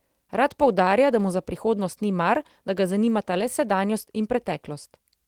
Rad poudarja, da mu za prihodnost ni mar, da ga zanimata le sedanjost in preteklost.